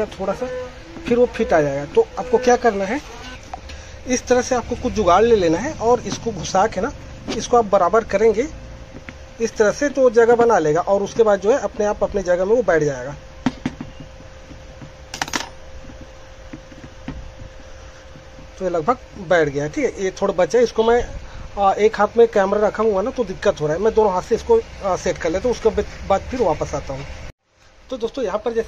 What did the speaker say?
थोड़ा सा फिर वो फिट आ जाएगा तो आपको क्या करना है इस तरह से आपको कुछ जुगाड़ ले लेना है और इसको घुसा के ना इसको आप बराबर करेंगे इस तरह से तो जगह बना लेगा और उसके बाद जो है अपने आप अपने जगह में वो बैठ जाएगा तो ये लगभग बैठ गया ठीक है ये थोड़ा बचा है इसको मैं एक हाथ में कैमरा रखा हुआ ना तो दिक्कत हो रहा है मैं दोनों हाथ से इसको सेट कर लेता तो हूँ उसके बाद फिर वापस आता हूँ तो दोस्तों यहाँ पर जैसे